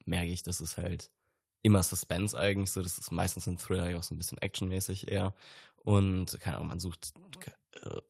merke ich, dass es halt immer Suspense eigentlich so. Das ist meistens ein Thriller, ja auch so ein bisschen actionmäßig eher. Und keine Ahnung, man sucht äh,